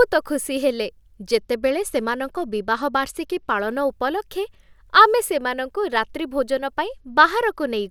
ବହୁତ ଖୁସି ହେଲେ, ଯେତେବେଳେ ସେମାନଙ୍କ ବିବାହ ବାର୍ଷିକୀ ପାଳନ ଉପଲକ୍ଷେ ଆମେ ସେମାନଙ୍କୁ ରାତ୍ରିଭୋଜନ ପାଇଁ ବାହାରକୁ